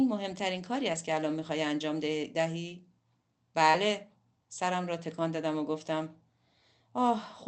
مهمترین کاری است که الان میخوای انجام دهی بله سرم را تکان دادم و گفتم آه